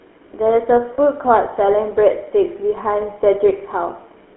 there is a food court selling Breadsticks behind Sedrick's house